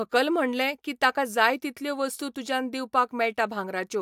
व्हंकल म्हणलें की ताका जाय तितल्यो वस्तू तुज्यान दिवपाक मेळटा भांगराच्यो.